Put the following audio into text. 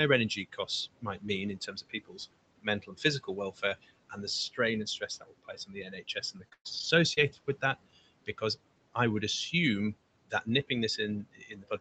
energy costs might mean in terms of people's mental and physical welfare and the strain and stress that will place on the NHS and the cost associated with that. Because I would assume that nipping this in in the bud